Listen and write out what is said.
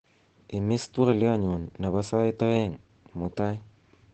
imis twolyonyun nebo sait oeng mutai